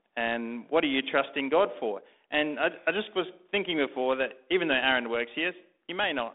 And what are you trusting God for? And I, I just was thinking before that even though Aaron works here, you may not